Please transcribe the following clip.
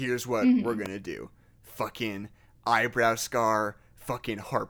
here's what mm-hmm. we're going to do fucking eyebrow scar, fucking